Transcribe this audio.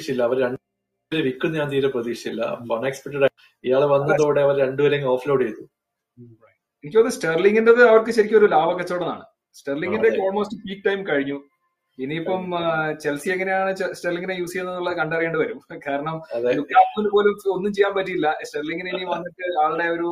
പ്രതീക്ഷയില്ല അവർ രണ്ടുപേരെ വിൽക്കുന്ന ഞാൻ തീരെ പ്രതീക്ഷയില്ല അൺഎക്സ്പെക്ടഡ് ആയി ഇയാൾ വന്നതോടെ അവർ ഓഫ് ലോഡ് ചെയ്തു എനിക്ക് തോന്നുന്നു സ്റ്റെർലിങ്ങിൻ്റെത് അവർക്ക് ശരിക്കും ഒരു ലാഭ കച്ചവടമാണ് സ്റ്റെർലിങ്ങിന്റെ ഓൾമോസ്റ്റ് പീക്ക് ടൈം കഴിഞ്ഞു ഇനിയിപ്പം ചെൽസി എങ്ങനെയാണ് സ്റ്റെർലിങ്ങിനെ യൂസ് ചെയ്യുന്നത് കണ്ടറിയേണ്ടി വരും കാരണം ലുക്കാക്കുവിന് പോലും ഒന്നും ചെയ്യാൻ പറ്റിയില്ല സ്റ്റെർലിങ്ങിന് ഇനി വന്നിട്ട് ആളുടെ ഒരു